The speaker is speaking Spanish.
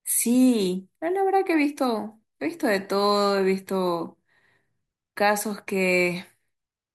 Sí, no, la verdad que he visto, he visto de todo, he visto casos que